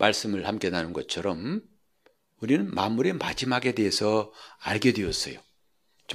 말씀을 함께 나눈 것처럼 우리는 만물의 마지막에 대해서 알게 되었어요.